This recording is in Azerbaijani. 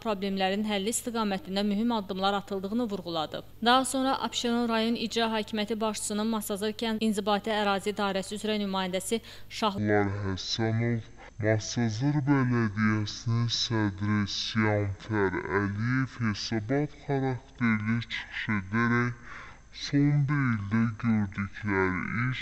problemlərin həlli istiqamətində mühüm addımlar atıldığını vurğuladı. Daha sonra Abşeron rayon icra hakimiyyəti başçısının Masazır kənd keçirilən inzibati ərazi dairəsi üzrə nümayəndəsi Şahlar Həsənov, Masazır Bələdiyyəsinin sədri Siyanfər Əliyev hesabat xarakterli çıxış edərək son bir ildə gördükləri